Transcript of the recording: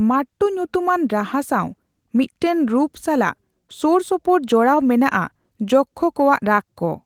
ᱢᱟᱴᱴᱩ ᱧᱩᱛᱩᱢᱟᱱ ᱨᱟᱦᱟ ᱥᱟᱣ ᱢᱤᱫᱴᱟᱝ ᱨᱩᱯ ᱥᱟᱞᱟᱜ ᱥᱳᱨ ᱥᱳᱯᱳᱨ ᱡᱚᱲᱟᱣ ᱢᱮᱱᱟᱜᱼᱟ ᱡᱚᱠᱠᱷᱚ ᱠᱚᱣᱟᱜ ᱨᱟᱜᱽ ᱠᱚ ᱾